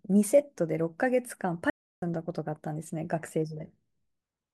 2セットで6ヶ月間、パ住んだことがあったんですね、学生時代。